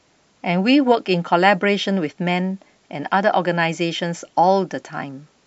and we work in collaboration with men and other organisations all the time